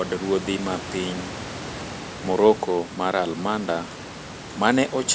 od ruodhi ma piny Morocco mar Almanda maneochako